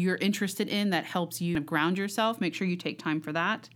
you're interested in that helps you of ground yourself make sure you take time for that